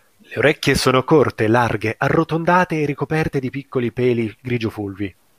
Le orecchie sono corte, larghe, arrotondate e ricoperte di piccoli peli grigio-fulvi.